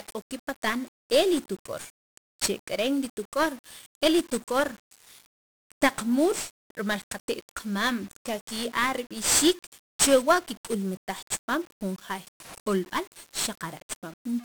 k'o ripatan el tukor, chek'eren li tukor e li tukor taqmuul rimal li qate't qamam kakya'a rib'ixiik chewa' li kik'ulmataj chipaam li jaay k'olb'aal xaqara' pil